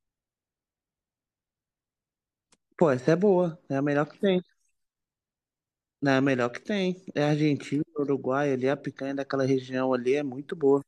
Pô, essa é boa. É a melhor que tem. É a melhor que tem. É Argentina, Uruguai, ali, a picanha daquela região ali é muito boa.